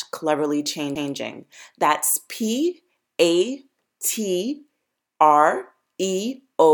cleverly changing. That's P A T R E